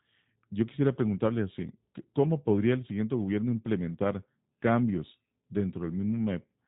yo quisiera preguntarle así, ¿cómo podría el siguiente gobierno implementar cambios dentro del mismo MEP